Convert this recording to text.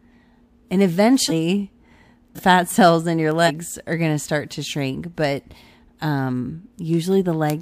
And eventually, fat cells in your legs are going to start to shrink. But um, usually, the legs